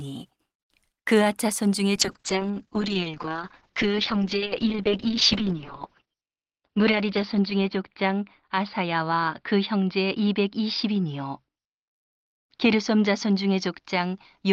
그 아차손 중의 족장 우리엘과 그 형제 120인이요 무라리 자손 중의 족장 아사야와 그 형제 220인이요 게르솜 자손 중의 족장